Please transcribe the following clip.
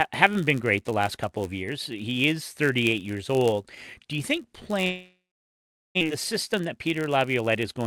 haven't been great the last couple of years. He is 38 years old. Do you think playing the system that Peter Laviolette is going